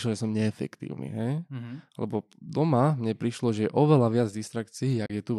prišlo, že som neefektívny, hej? Mm-hmm. Lebo doma mne prišlo, že je oveľa viac distrakcií, jak je tu